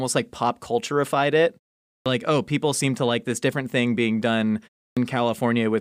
almost like pop ified it like, oh, people seem to like this different thing being done in California with